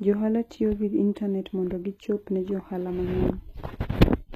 Johala tiyo gi intanet mondo gichop ne johala mang'eny.